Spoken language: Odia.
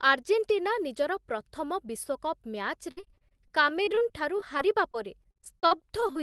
ଆର୍ଜେଣ୍ଟିନା ନିଜର ପ୍ରଥମ ବିଶ୍ୱକପ୍ ମ୍ୟାଚ୍‌ରେ କାମେରୁନ୍‌ଠାରୁ ହାରିବା ପରେ ସ୍ତବ୍ଧ